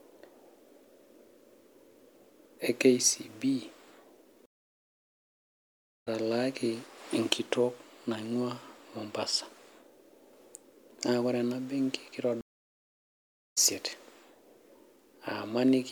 e KCB, natalaaki enkitok naingua Mombasa. Naa wore ena benki, kitodolu isiet, aa imaniki